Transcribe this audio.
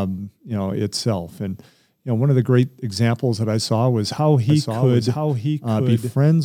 you know, itself. And, you know, one of the great examples that I saw was how he could uh, be friends